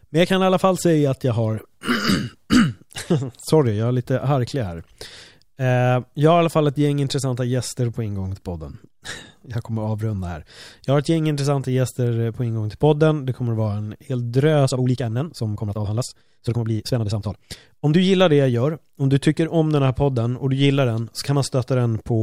Men jag kan i alla fall säga att jag har Sorry, jag är lite harklig här. Eh, jag har i alla fall ett gäng intressanta gäster på ingång till podden. Jag kommer att avrunda här. Jag har ett gäng intressanta gäster på ingång till podden. Det kommer att vara en hel drös av olika ämnen som kommer att avhandlas. Så det kommer att bli spännande samtal. Om du gillar det jag gör, om du tycker om den här podden och du gillar den så kan man stötta den